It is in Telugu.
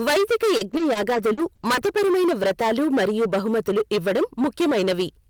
వైదిక యజ్ఞయాగాదులు, మతపరమైన వ్రతాలు మరియు బహుమతులు ఇవ్వడం ముఖ్యమైనవి.